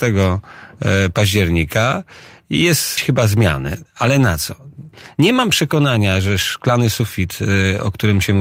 e, października, jest chyba zmiany. Ale na co? Nie mam przekonania, że szklany sufit, e, o którym się